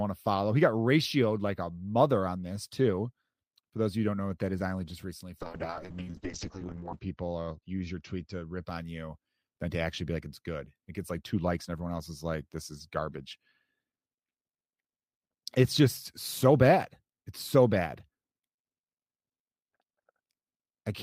want to follow. He got ratioed like a mother on this, too. For those of you who don't know what that is, I only just recently found out. It means basically when more people uh, use your tweet to rip on you than to actually be like, it's good. It gets like two likes and everyone else is like, this is garbage. It's just so bad. It's so bad. I